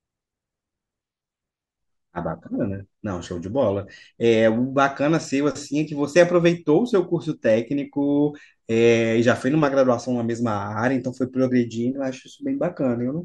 ah, bacana, né? Não, show de bola. É, o bacana seu, assim, é que você aproveitou o seu curso técnico é, e já foi numa graduação na mesma área, então foi progredindo, eu acho isso bem bacana. Eu não